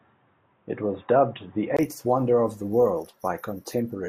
It was dubbed the "Eighth Wonder of the World" by contemporaries.